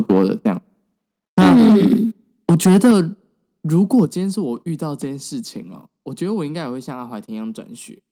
多的这样，那。我觉得，如果今天是我遇到这件事情哦，我觉得我应该也会像阿怀天一样转学。